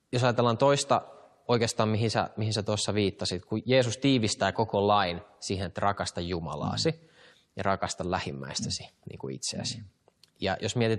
jos ajatellaan toista oikeastaan mihin sä, mihin sä tuossa viittasit, kun Jeesus tiivistää koko lain siihen, että rakasta Jumalaasi mm. ja rakasta lähimmäistäsi mm. niin kuin itseäsi. Mm. Ja jos mietitään